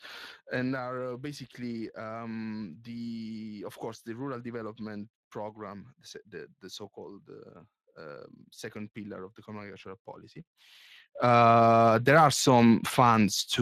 and are uh, basically um, the, of course, the rural development program, the, the, the so-called uh, um, second pillar of the common agricultural policy. Uh, there are some funds to